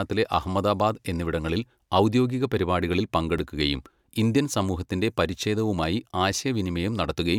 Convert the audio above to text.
അഹമ്മദാബാദ് എന്നിവിടങ്ങളിൽ ഔദ്യോഗിക പരിപാടികളിൽ പങ്കെടുക്കുകയും, ഇന്ത്യൻ സമൂഹത്തിന്റെ പരിച്ഛേദവുമായി ആശയവിനിമയം നടത്തുകയും